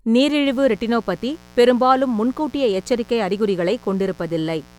நீரிழிவு ரெட்டினோபதி பெரும்பாலும் முன்கூட்டிய எச்சரிக்கை அறிகுறிகளைக் கொண்டிருப்பதில்லை.